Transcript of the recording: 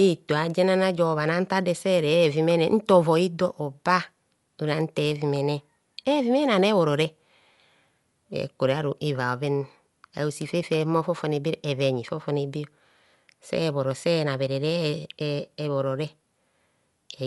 eto ajenana je bhana nta dor eserevumene nta ovoi dor eba ora nta evumene evumene ani ebhorore ekure aru eva bhoven a'osi fé fẹ humo fofone be eva enyi fofone be se bhoro senabhere ee ebhorore ede